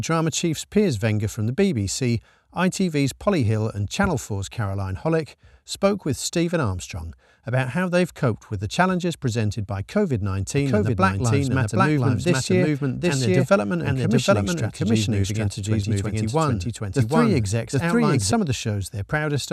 drama chiefs Piers Wenger from the BBC, ITV's Polly Hill, and Channel 4's Caroline Hollick spoke with Stephen Armstrong about how they've coped with the challenges presented by COVID 19 and the Black Lives Matter movement this year and their development and commissioning strategies moving into 2021. The three execs outline some of the shows they're proudest